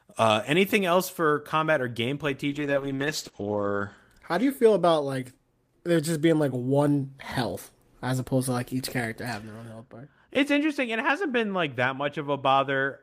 Uh, anything else for combat or gameplay, TJ, that we missed? Or how do you feel about like there just being like one health as opposed to like each character having their own health bar? It's interesting. It hasn't been like that much of a bother.